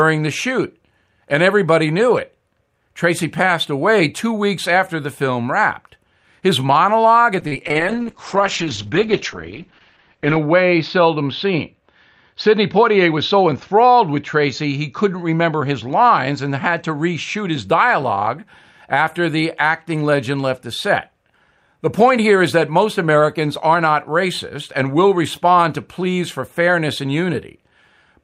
during the shoot, and everybody knew it. Tracy passed away two weeks after the film wrapped. His monologue at the end crushes bigotry in a way seldom seen. Sidney Poitier was so enthralled with Tracy, he couldn't remember his lines and had to reshoot his dialogue after the acting legend left the set. The point here is that most Americans are not racist and will respond to pleas for fairness and unity.